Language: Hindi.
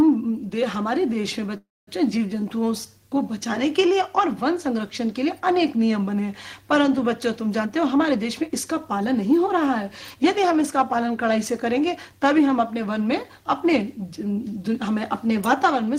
दे, हमारे देश में बच्चों जीव जंतुओं को बचाने के लिए और वन संरक्षण के लिए अनेक नियम बने हैं परंतु बच्चों तुम जानते हो हमारे देश में इसका पालन नहीं हो रहा है यदि हम इसका पालन कड़ाई से करेंगे तभी हम अपने वन में अपने हमें अपने वातावरण में